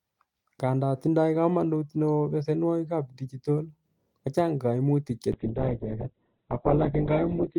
Ngandan tindo komonut neoo mpesenwokik chebo dichital ii kochang koimutik che tindo icheget ak kwalak en koimutik